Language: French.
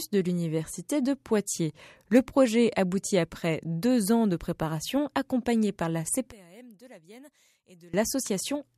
de l'Université de Poitiers. Le projet aboutit après deux ans de préparation accompagné par la CPAM de la Vienne et de l'association